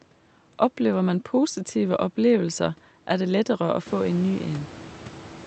- Opplever man positive opplevelser er det lettere å få en ny en.